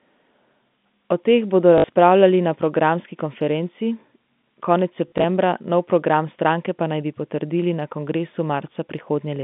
O teh bodo razpravljali na programski konferenci konec septembra, nov program stranke pa naj bi potrdili na kongresu marca prihodnje